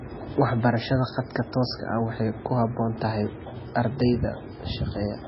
Waxbarashada khadka tooska ah waxay ku habboon tahay ardayda shaqeeya.